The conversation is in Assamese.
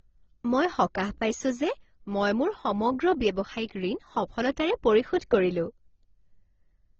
মই সকাহ পাইছো যে মই মোৰ সমগ্ৰ ব্যৱসায়িক ঋণ সফলতাৰে পৰিশোধ কৰিলোঁ।